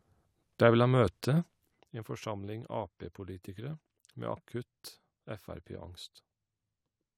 Der vil han møte en forsamling Ap-politikere med akutt Frp-angst.